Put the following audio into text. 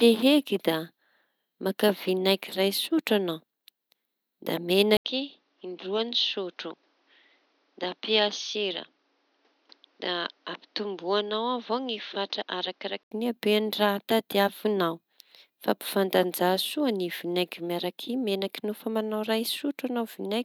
eky da maka vinegry ray sotro añao da menaky in-droan'ny sotro da ampia sira da ampitombo añao avao i fatra araky habeny raha tadiavinao fa ampifandaja soa vinegry miaraky menaky nofa mañao ray sotro añao vinegry